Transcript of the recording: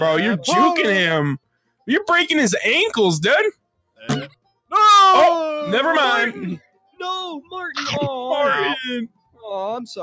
Bro, you're portal. juking him. You're breaking his ankles, dude. Uh, no. Oh, never mind. Martin. No, Martin. Oh, Martin. Oh, I'm sorry,